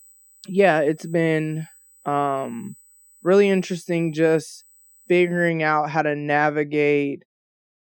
yeah, it's been um, really interesting just figuring out how to navigate